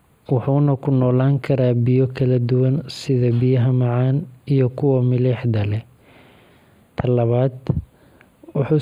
wuxuuna ku noolaan karaa biyo kala duwan sida biyaha macaan iyo kuwa milixda leh. Ta labaad, wuxuu